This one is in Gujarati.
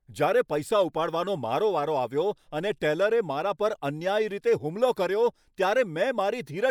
જ્યારે પૈસા ઉપાડવાનો મારો વારો આવ્યો અને ટેલરે મારા પર અન્યાયી રીતે હુમલો કર્યો, ત્યારે મેં તેની સાથે મારી ધીરજ